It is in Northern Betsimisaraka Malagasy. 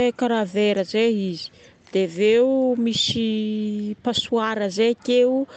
karaha vera zay izy. Dia aveo misy passoir zay akeo